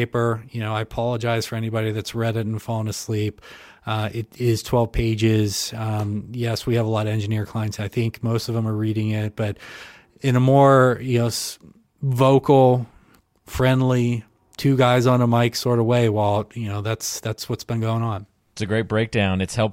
paper. You know, I apologize for anybody that's read it and fallen asleep. Uh, it is 12 pages. Um, yes, we have a lot of engineer clients. I think most of them are reading it, but in a more you know vocal, friendly two guys on a mic sort of way. While you know that's that's what's been going on. It's a great breakdown. It's